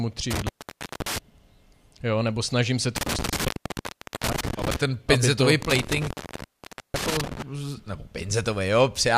tři Jo, nebo snažím se to ten pinzetový to... nebo pinzetový, jo,